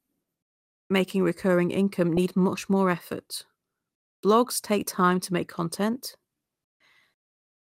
making recurring income need much more effort. Blogs take time to make content.